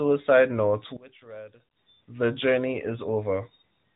suicide note, which read: The journey is over.